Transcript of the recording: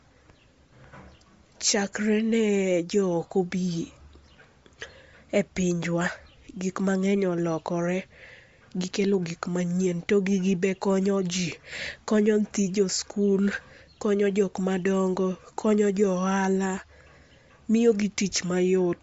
chakre ne jo oko bi e pinjwa gik mangeny olokore gikelo gik manyien to gigi be konyo ji konyo nyithi joskul konyo jok madongo konyo jo ohala, miyogi tich mayot